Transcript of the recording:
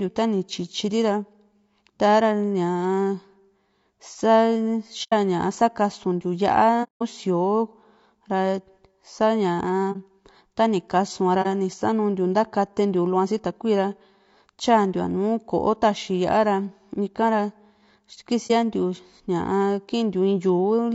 ta ta´ni tyityi ri ra sa´ra ña sa xasakasuntiu yá´a síoo ta sa´ña tani kasua ra ni sanuntiu´a ntakatentiu lu si takui ra tyantiua nùù ko´o taxi yá´a ra ikara kisiantiu ñaa kiintiu in yu´u